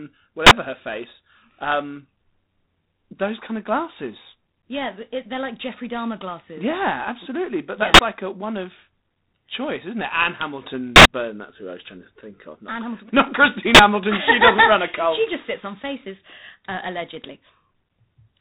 whatever her face, um, those kind of glasses. Yeah, it, they're like Jeffrey Dahmer glasses. Yeah, absolutely. But that's Yeah. like a one of choice, isn't it? Anne Hamilton Byrne. That's who I was trying to think of. Not, Anne Hamilton- not Christine Hamilton. She doesn't run a cult. She just sits on faces, uh, allegedly.